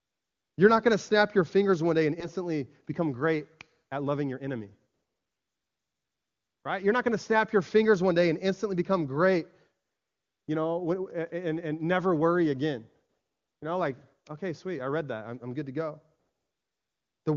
You're not going to snap your fingers one day and instantly become great at loving your enemy. Right? You're not going to snap your fingers one day and instantly become great, you know, and, and never worry again. You know, like, okay, sweet, I read that. I'm, I'm good to go. The